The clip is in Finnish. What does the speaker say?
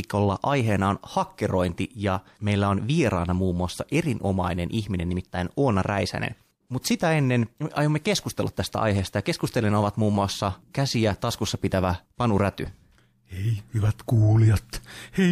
viikolla aiheena on hakkerointi ja meillä on vieraana muun muassa erinomainen ihminen nimittäin Oona Räisänen. Mutta sitä ennen aiomme keskustella tästä aiheesta ja keskustelijana ovat muun muassa käsiä taskussa pitävä Panu Räty. Hei hyvät kuulijat, hei